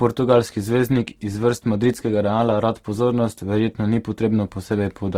portugalski zvezdnik iz vrst madridskega Reala rad pozornost, verjetno ni potrebno posebej